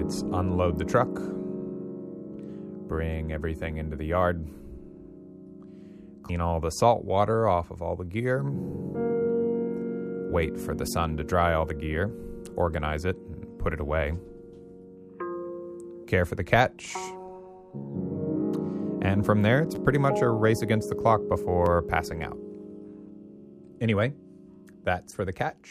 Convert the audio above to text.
unload the truck, bring everything into the yard, clean all the salt water off of all the gear, wait for the sun to dry all the gear, organize it, put it away. Care for the catch. And from there, it's pretty much a race against the clock before passing out. Anyway, that's for the catch.